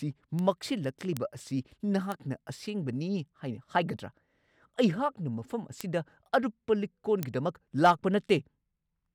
ꯃꯛꯁꯤꯜꯂꯛꯂꯤꯕ ꯑꯁꯤ ꯅꯍꯥꯛꯅ ꯑꯁꯦꯡꯕꯅꯤ ꯍꯥꯏꯅ ꯍꯥꯏꯒꯗ꯭ꯔꯥ? ꯑꯩꯍꯥꯛꯅ ꯃꯐꯝ ꯑꯁꯤꯗ ꯑꯔꯨꯞꯄ ꯂꯤꯛ-ꯀꯣꯟꯒꯤꯗꯃꯛ ꯂꯥꯛꯄ ꯅꯠꯇꯦ !